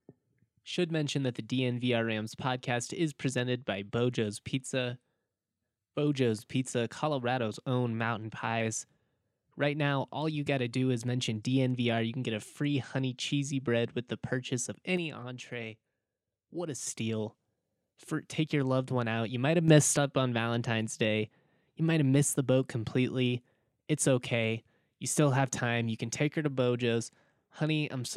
should mention that the DNVR Rams podcast is presented by Bojo's Pizza, Bojo's Pizza, Colorado's own mountain pies. Right now, all you got to do is mention DNVR. You can get a free honey cheesy bread with the purchase of any entree. What a steal. For, take your loved one out. You might have messed up on Valentine's Day. You might have missed the boat completely. It's okay. You still have time. You can take her to Bojo's. Honey, I'm so